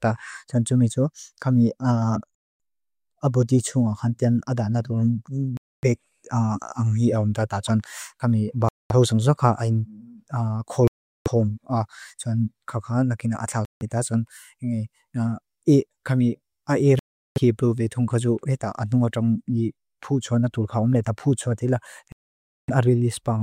ta, tachun tsume tsua kami abodi tsunga khan tian adana durun bek anghi awam ta tachun, kami bat hausang tsuka a hiin kol khom a, tsun kakan lakina atau tita, tsun kami a hiip luut vek thunga tsuu, eta a thunga tunga ni phu tsua na tulka awam leita phu tsua tila, tian a release pa